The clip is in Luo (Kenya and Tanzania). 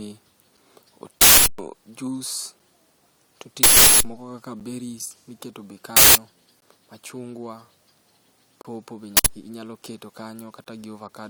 ni oting'o jus, toting'o gik moko kaka berries miketo be kanyo. Machungwa, pawpaw be nyaka inyalo keto kanyo kata gi ovakado